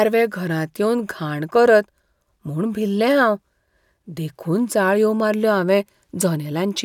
पारवे घरांत येवन घाण करत म्हूण भिल्लें हांव देखून जाळयो मारल्यो हांवें जनेलांचेर.